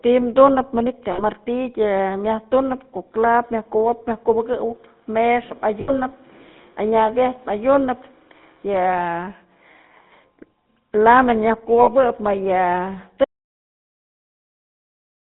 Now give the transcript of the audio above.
ti'i tunëp manytë martillë myaj tunëp ko'o clavo myaj kuwop myaj kubëkëwëb, mexë madyunëp, anyabyejtë adyunëp yë lamina myaj kuwobëp mëyë